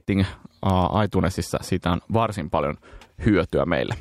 uh, iTunesissa, siitä on varsin paljon hyötyä meille.